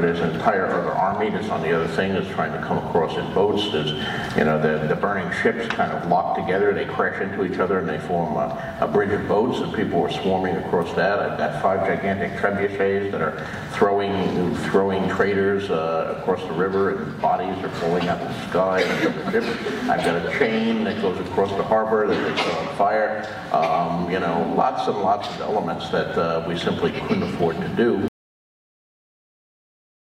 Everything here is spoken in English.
there's an entire other army that's on the other thing that's trying to come across in boats. There's, you know, the, the burning ships kind of lock together. They crash into each other and they form a, a bridge of boats, and people are swarming across that. I've got five gigantic trebuchets that are throwing throwing traitors uh, across the river, and bodies are falling out of the sky. I've got a chain that goes across the harbor that they set on fire. Um, you know, lots lots and lots of elements that uh, we simply couldn't afford to do. was